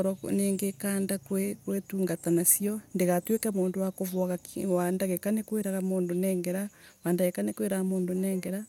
ningikanda gwitungata nacio. Ndigatwuikw mundu wa kuvaaga wa ndagika ni kwairaga mundu nengera, wa ndagika ni kwiraga mundu nengera